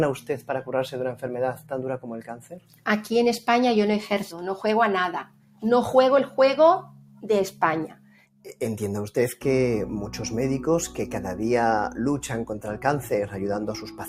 a usted para curarse de una enfermedad tan dura como el cáncer? Aquí en España yo no ejerzo, no juego a nada, no juego el juego de España. E, entienda usted que muchos médicos que cada día luchan contra el cáncer ayudando a sus